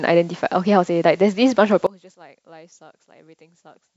identify okay how to say like there's this bunch of people who's just like life sucks like everything sucks